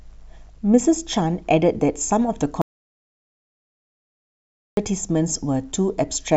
Misses Chan added that some of the advertisements were too abstract